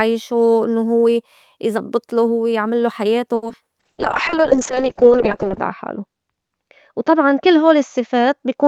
يعيشو إنّو هو يزبّطلو هوّ يعملّو حياتو لأ حلو الإنسان يكون بيعتمد عحالو وطبعاً كل هول الصّفات بيكون